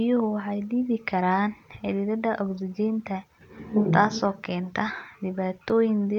biyuhu waxay diidi karaan xididdada ogsijiinta, taasoo keenta dhibaatooyin